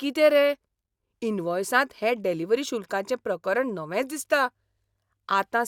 कितें रे? इनव्हॉयसांत हें डिलिव्हरी शुल्काचें प्रकरण नवेंच दिसता. आतां